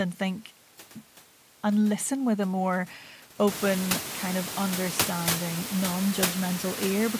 and think and listen with a more open, kind of understanding, non judgmental ear